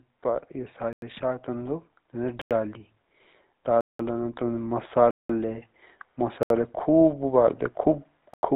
ये साग तंदो देदे डालि मसाले कब उबलदे कब।